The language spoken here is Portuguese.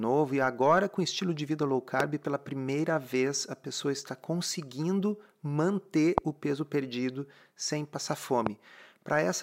novo, e agora com estilo de vida low carb, pela primeira vez a pessoa está conseguindo manter o peso perdido sem passar fome. Para essa